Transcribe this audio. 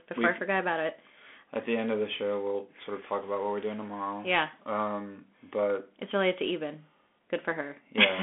yep, before I forgot about it. At the end of the show, we'll sort of talk about what we're doing tomorrow. Yeah. Um, but it's related to Eben. Good for her. Yeah.